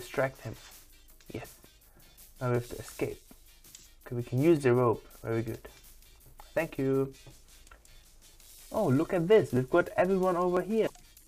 distract him. Yes. Now we have to escape. Okay, we can use the rope. Very good. Thank you. Oh, look at this. We've got everyone over here.